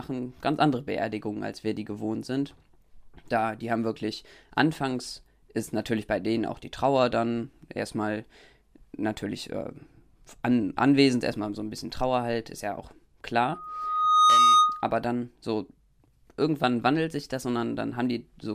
machen ganz andere Beerdigungen, als wir die gewohnt sind. Da, die haben wirklich anfangs ist natürlich bei denen auch die Trauer dann erstmal natürlich äh, an, anwesend, erstmal so ein bisschen Trauer halt, ist ja auch klar. Ähm, aber dann so, irgendwann wandelt sich das und dann, dann haben die